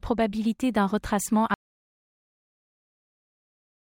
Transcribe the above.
probabilité d'un retracement à